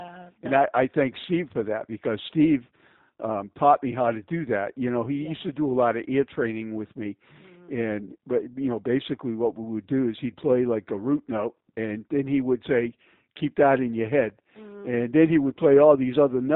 Yeah. And I, I thank Steve for that because Steve um, taught me how to do that. You know, he yeah. used to do a lot of ear training with me, mm. and but you know, basically what we would do is he'd play like a root note, and then he would say, "Keep that in your head," mm. and then he mm-hmm. would play all these other